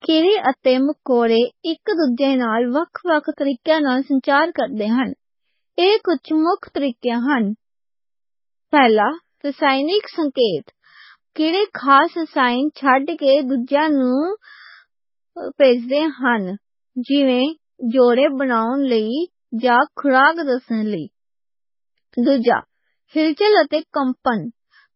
کیڑے مکوڑے اک دوجے نال وکھ وکھ طریقیاں نال سنچار کردے ہن۔ ایہہ کجھ مکھ طریقے ہن۔ پہلا، رسائنک سنکیت: کیڑے خاص رسائن چھڈ کے دوجیاں نوں پہنچاؤندے ہن۔ جیوں، جوڑے بناؤن لئی جاں خوراک دسن لئی۔ دوجا، ہلچل تے کمپن: